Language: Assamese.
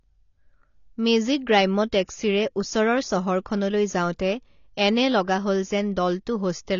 মেজিকগ্ৰাম্য টেক্সিৰে ওচৰৰ চহৰখনলৈ যাওঁতে এনে লগা হল যেন দলটো হোষ্টেলৰ